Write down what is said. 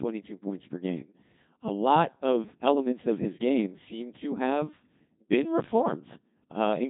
22 points per game. A lot of elements of his game seem to have been reformed, uh,